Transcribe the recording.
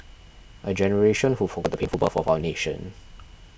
a generation who forgot the painful birth of our nation